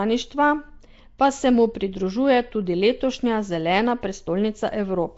pa se mu pridružuje tudi letošnja Zelena prestolnica Evrope.